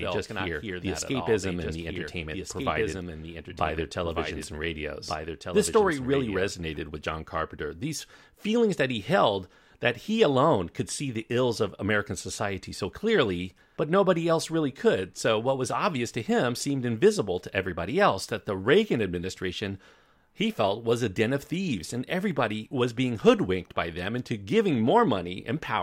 spell cannot hear that at all. They just hear the escapism and the entertainment provided by their televisions and radios. This story really resonated with John Carpenter. These feelings that he held that he alone could see the ills of American society so clearly, but nobody else really could. So what was obvious to him seemed invisible to everybody else that the Reagan administration he felt was a den of thieves, and everybody was being hoodwinked by them into giving more money and power